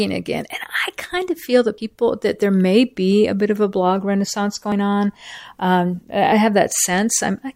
again? And I kind of feel that people that there may be a bit of a blog renaissance going on. Um, I have that sense. I'm, i